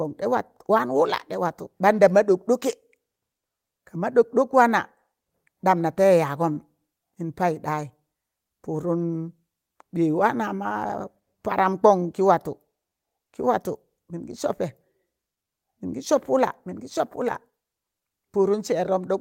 kon ɗa watụ waan wụla ɗa watụ banda ma ɗọk ɗọkẹ, ka ma ɗọkɗọk wana, ɗam na taịzẹ yaagom mịn payụk ɗayị, pụdụm ɓẹ waana ma param kọn kị watụ, kị watụ mịngị sọpẹ mịngị sọp wụla mịnị sọp wụla pụdmịn sẹẹrọm ɗọk